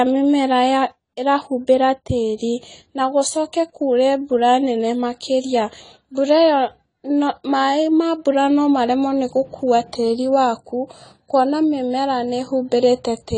mĩmera ya ĩrahumbĩra tĩri, na gũcoke kure mbura nene makĩria, mbura ĩyo na, maĩ ma mbura nomaremwo nĩ gũkua tĩri waku, kuona nĩmarahũthĩrĩte